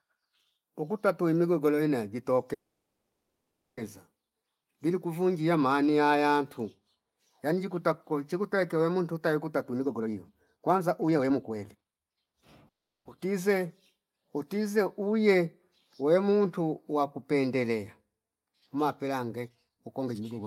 Ukuta tuwe migo kole weno naya jitokeza gilu kuvungi amani ya- yantu yani njiku ta ko chiku tae kilo wemuntu tai kuta tweimigo golo hio kwanza uyo uwe mukweli utize, utize uye we muntu wa kupendelea umapelange ukonge zimigo volo